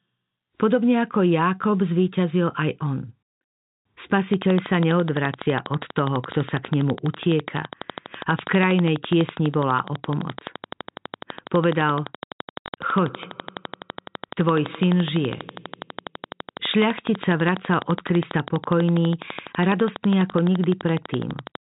Podobne ako Jákob zvíťazil aj on. Spasiteľ sa neodvracia od toho, kto sa k nemu utieka a v krajnej tiesni volá o pomoc. Povedal, choď, tvoj syn žije. Šľachtic sa vracal od Krista pokojný a radostný ako nikdy predtým.